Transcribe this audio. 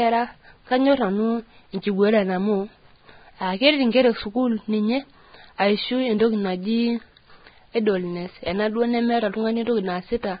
onkera, kanyor nanu inkiguran amu, ah keret inkera esukuul ninye, aishu entoki naji idleness ,enaduo nemeeta oltung'ani entoki naasita,